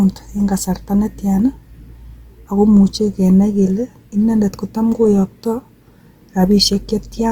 en kasarta netia nii ako imuche kenai kele inendet kotam koyoktoo rabishek chetian